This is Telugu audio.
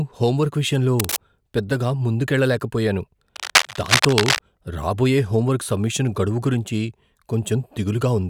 హోంవర్క్ విషయంలో పెద్దగా ముందుకెళ్ళలేకపోయాను, దాంతో రాబోయే హోంవర్క్ సబ్మిషన్ గడువు గురించి కొంచెం దిగులుగా ఉంది.